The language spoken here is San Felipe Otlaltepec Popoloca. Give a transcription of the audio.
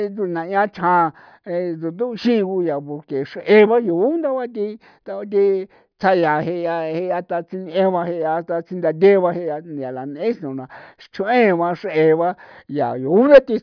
tu na yaa chjan thu xigoo yaa porque xree ba yoo undau ba ti undau ba ti tsaaya je'a asta sine'e ba je'a hasta sinaa ba je'a hasta tsin ndatee ba je'a nia la esnu na ch'ue ba xree ba yaa yoola ti